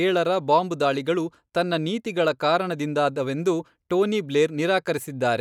ಏಳರ ಬಾಂಬ್ ದಾಳಿಗಳು ತನ್ನ ನೀತಿಗಳ ಕಾರಣದಿಂದಾದವೆಂದು ಟೋನಿ ಬ್ಲೇರ್ ನಿರಾಕರಿಸಿದ್ದಾರೆ.